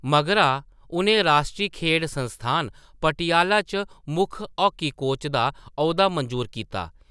मगरा, उʼनें राश्ट्री खेढ संस्थान, पटियाला च मुक्ख हॉकी कोच दा औह्‌दा मंजूर कीता,